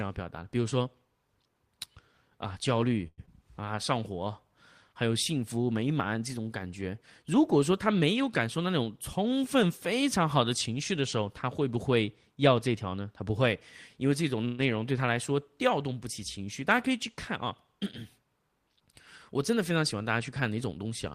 要表达的，比如说啊焦虑啊上火。还有幸福美满这种感觉。如果说他没有感受那种充分非常好的情绪的时候，他会不会要这条呢？他不会，因为这种内容对他来说调动不起情绪。大家可以去看啊，我真的非常喜欢大家去看哪种东西啊。